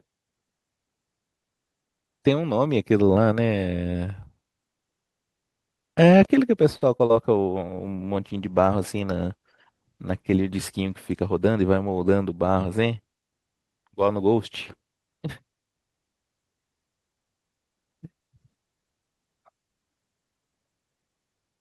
Tem um nome aquilo lá, né? É aquele que o pessoal coloca o- um montinho de barro assim na, naquele disquinho que fica rodando e vai moldando o barro assim. Lá no Ghost.